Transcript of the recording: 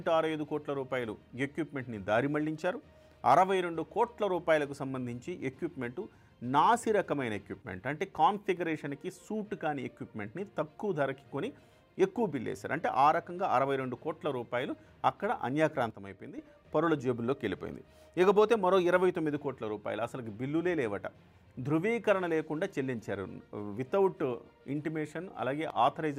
ఆరు ఐదు కోట్ల రూపాయలు ఎక్విప్మెంట్ని దారి మళ్లించారు అరవై రెండు కోట్ల రూపాయలకు సంబంధించి ఎక్విప్మెంటు నాసి రకమైన ఎక్విప్మెంట్ అంటే కాన్ఫిగరేషన్కి సూట్ కాని ఎక్విప్మెంట్ని తక్కువ ధరకి కొని ఎక్కువ బిల్లు వేశారు అంటే ఆ రకంగా అరవై రెండు కోట్ల రూపాయలు అక్కడ అన్యాక్రాంతమైపోయింది పరుల జేబుల్లోకి వెళ్ళిపోయింది ఇకపోతే మరో ఇరవై తొమ్మిది కోట్ల రూపాయలు అసలు బిల్లులే లేవట ధృవీకరణ లేకుండా చెల్లించారు వితౌట్ ఇంటిమేషన్ అలాగే ఆథరైజ్డ్